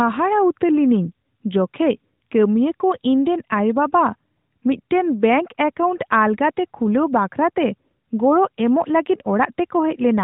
ᱦᱟᱦᱟᱲᱟᱜ ᱩᱛᱟᱹᱨ ᱞᱤᱱᱟᱹᱧ ᱡᱚᱠᱷᱮᱡ ᱠᱟᱹᱢᱤᱭᱟᱹ ᱠᱚ ᱤᱧᱨᱮᱱ ᱟᱭᱳᱼᱵᱟᱵᱟ ᱢᱤᱫᱴᱟᱝ ᱵᱮᱝᱠ ᱮᱠᱟᱣᱩᱱᱴ ᱟᱞᱜᱟᱛᱮ ᱠᱷᱩᱞᱟᱹᱣ ᱵᱟᱠᱷᱨᱟᱛᱮ ᱜᱚᱲᱚ ᱮᱢᱚᱜ ᱞᱟᱹᱜᱤᱫ ᱚᱲᱟᱜ ᱛᱮᱠᱚ ᱦᱮᱡ ᱞᱮᱱᱟ